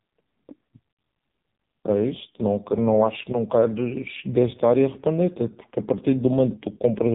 É isto, não, que- não acho que não queres gastar e arrepender-te, é porque a partir do momento que tu compras